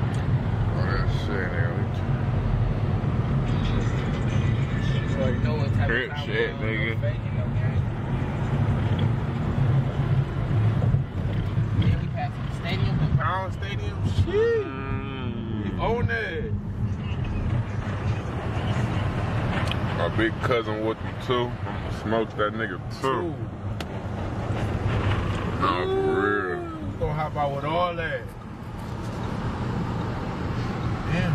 big cousin with me too. I'ma smoke that nigga too. Nah, no, for real. Gonna hop out with all that. Damn.